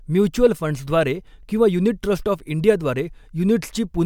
mutual फंड्सद्वारे किंवा unit trust of इंडियाद्वारे युनिट्सची